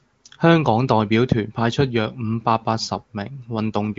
香港代表團派出約五百八十名運動